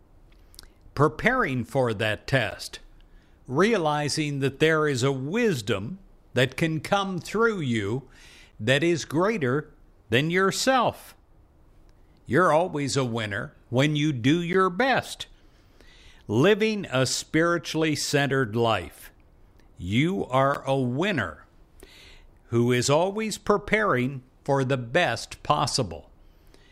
preparing for that test, realizing that there is a wisdom that can come through you that is greater than yourself. You're always a winner when you do your best. Living a spiritually centered life, you are a winner who is always preparing for the best possible.